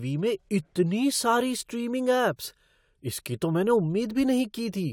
में इतनी सारी स्ट्रीमिंग ऐप्स! इसकी तो मैंने उम्मीद भी नहीं की थी।